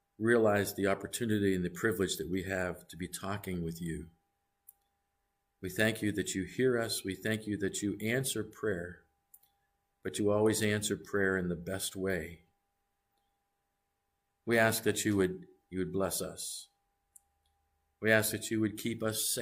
realize the opportunity and the privilege that we have to be talking with you. We thank you that you hear us. We thank you that you answer prayer, but you always answer prayer in the best way we ask that you would, you would bless us. We ask that you would keep us